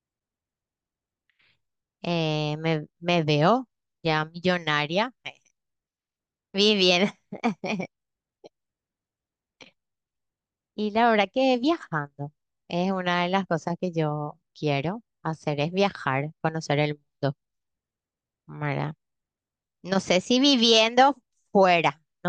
eh, me, me veo ya millonaria, viviendo, y la verdad que viajando es una de las cosas que yo quiero hacer, es viajar, conocer el mundo, ¿verdad? No sé si viviendo fuera, no,